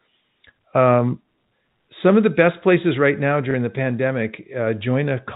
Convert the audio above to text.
Um, some of the best places right now during the pandemic uh, join a